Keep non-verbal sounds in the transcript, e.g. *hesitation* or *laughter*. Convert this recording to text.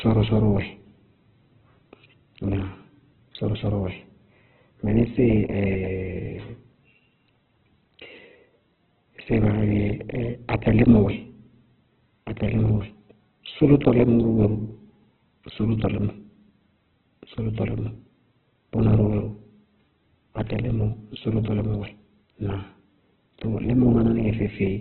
sɔrɔ- sɔrɔ wɛ, na sɔrɔ- sɔrɔ wɛ. Mɩnísíɩ *hesitation* *unintelligible* atɛlímɔ wɛ, atɛlímɔ wɛ, sʋlʋtɔ límɔ wɛ ró, sʋlʋtɔ límɔ, sʋlʋtɔ límɔ, bʋná ró wɛ ró, atɛlímɔ wɛ, sʋlʋtɔ límɔ wɛ, too límɔ ŋáná ñɩŋɩ feé,